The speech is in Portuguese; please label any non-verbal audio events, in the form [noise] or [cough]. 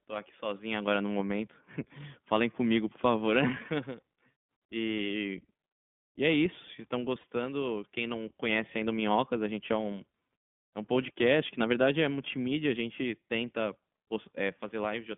tô aqui sozinho agora no momento. [laughs] Falem comigo, por favor. [laughs] e, e é isso. Se estão gostando, quem não conhece ainda o Minhocas, a gente é um, é um podcast que, na verdade, é multimídia. A gente tenta é, fazer live de